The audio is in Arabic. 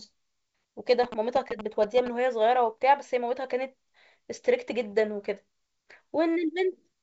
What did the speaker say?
وكده مامتها كانت بتوديها من وهي صغيره وبتاع بس هي مامتها كانت ستريكت جدا وكده وان البنت